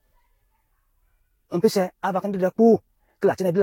npisɛ ava kɔ ndidrɛ kɔ la cɛnɛ ablila